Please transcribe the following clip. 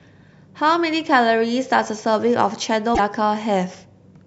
how many calories does a serving of Chendol Melaka have